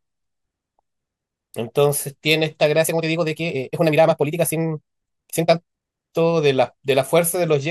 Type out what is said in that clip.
Entonces tiene esta gracia, como te digo, de que eh, es una mirada más política sin, sin tanto de la, de la fuerza de los